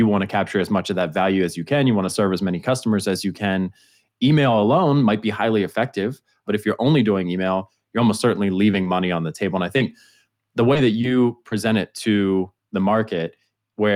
want to capture as much of that value as you can. You want to serve as many customers as you can. Email alone might be highly effective, but if you're only doing email, you're almost certainly leaving money on the table. And I think the way that you present it to the market, where